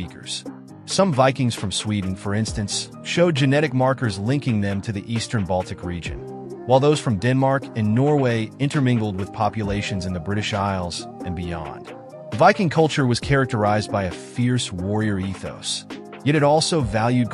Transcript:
speakers. Some Vikings from Sweden, for instance, showed genetic markers linking them to the eastern Baltic region, while those from Denmark and Norway intermingled with populations in the British Isles and beyond. The Viking culture was characterized by a fierce warrior ethos, yet it also valued